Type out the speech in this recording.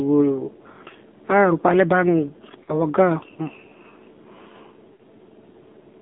bo ah orupale bang wagah